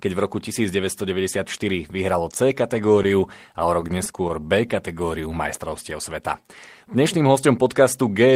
keď v roku 1994 vyhralo C kategóriu a o rok neskôr B kategóriu majstrovstiev sveta. Dnešným hostom podcastu